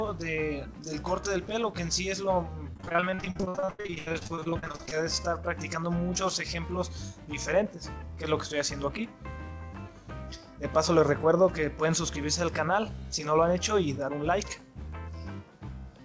de, del corte del pelo, que en sí es lo realmente importante y ya después lo que nos queda es estar practicando muchos ejemplos diferentes, que es lo que estoy haciendo aquí. De paso les recuerdo que pueden suscribirse al canal si no lo han hecho y dar un like.